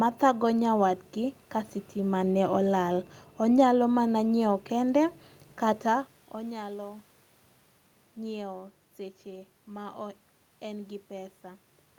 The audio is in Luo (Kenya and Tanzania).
thago nyawadgi ka sitima ne olal, onyalo mana nyiewo kende kata onyalo nyiewo seche ma o en gi pesa